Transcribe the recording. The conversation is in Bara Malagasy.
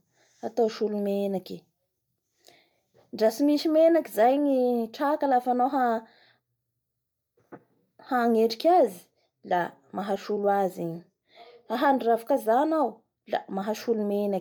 atao solomenaky ndra tsy misy menaky zay ny traka lafa anao hagnetritriky azy a mahasolo azy igny la hahandro ravikazaha anao la mahasolo menaky